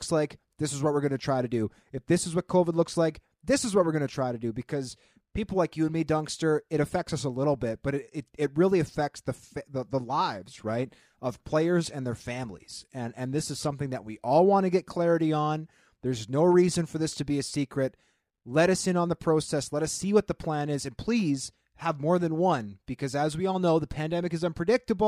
like, this is what we're going to try to do. If this is what COVID looks like, this is what we're going to try to do because people like you and me, Dunkster, it affects us a little bit, but it, it, it really affects the, the, the lives, right, of players and their families. And, and this is something that we all want to get clarity on. There's no reason for this to be a secret. Let us in on the process. Let us see what the plan is. And please have more than one because, as we all know, the pandemic is unpredictable.